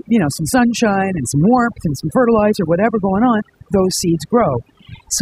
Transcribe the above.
you know some sunshine and some warmth and some fertilizer, whatever going on. Those seeds grow.